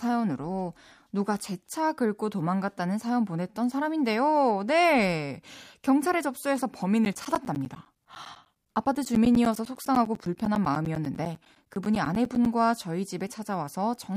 사연으로 누가 제 차 긁고 도망갔다는 사연 보냈던 사람인데요. 네. 경찰에 접수해서 범인을 찾았답니다. 아파트 주민이어서 속상하고 불편한 마음이었는데 그분이 아내분과 저희 집에 찾아와서